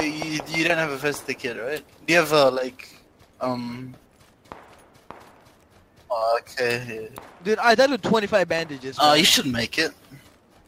you, you don't have a aid kit, right? Do you have uh, like, um? Oh, okay. Yeah. Dude, I got with 25 bandages. Oh, uh, you should make it.